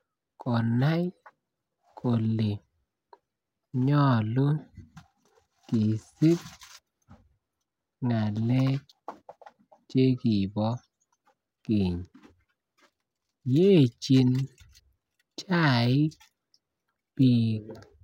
konai kole nyolu kosob ngale chekibo Keny. Yechin chaik bik